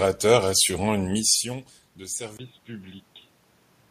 opérateur assurant une mission de service public.